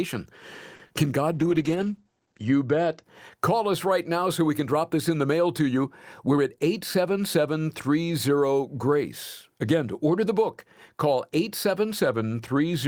Can God do it again? You bet. Call us right now so we can drop this in the mail to you. We're at 877 GRACE. Again, to order the book, call 877